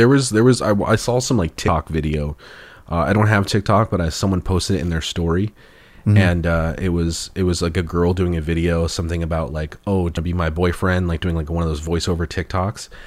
there was there was I, I saw some like TikTok video. Uh, I don't have TikTok, but I, someone posted it in their story, mm-hmm. and uh, it was it was like a girl doing a video something about like, oh, do to be my boyfriend? Like doing like one of those voiceover TikToks,